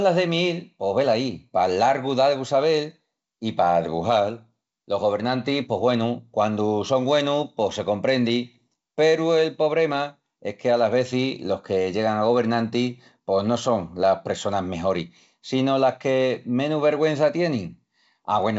las de míil pos velaí, pal largu d'algu sabel i pa debujal. Los governantis, pos güenu, quandu son güenus, pos se comprendi, peru el pobrema es que a las vezis los que llegan a governantis pos no son las pressonas mejoris sino las que menus vergüença tienin. A, güenu,